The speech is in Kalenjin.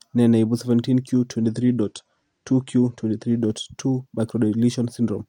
Nee neibu 17q23.2q23.2 microdeletion syndrome?